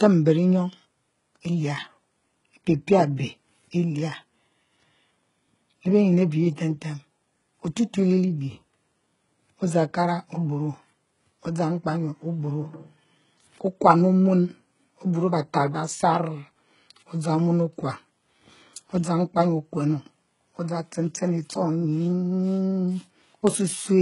tem mberiyong ilia ipiepie abe ilia labiyin abi ye item tem otutue le li bie odzang kara oburo odzang mkpanyue oburo okuan omuen oburo betal besar odzang omuen okuan odzang mkpanyue okuenu odzang octchen chen e'tuong yim osue sue